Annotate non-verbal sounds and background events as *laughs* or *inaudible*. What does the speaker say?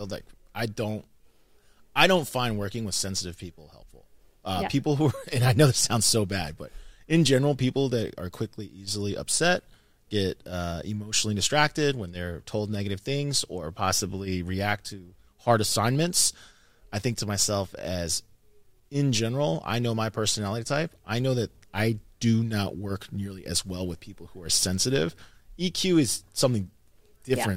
like I don't I don't find working with sensitive people helpful. Uh, yeah. People who are, *laughs* and I know this sounds so bad, but in general, people that are quickly, easily upset get uh, emotionally distracted when they're told negative things or possibly react to hard assignments. I think to myself, as in general, I know my personality type. I know that I do not work nearly as well with people who are sensitive. EQ is something different